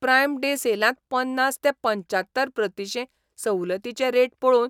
prime Day सेलांत पन्नास ते पंच्यात्तर प्रतिशें सवलतींचे रेट पळोवन